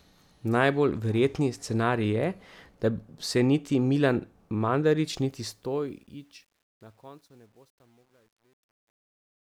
Najbolj verjetni scenarij je, da se niti Milan Mandarić niti Stojić na koncu ne bosta mogla izvleči kot zmagovalca.